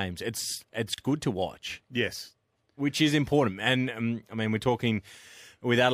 games. It's it's good to watch. Yes, which is important. And um, I mean, we're talking with Adelaide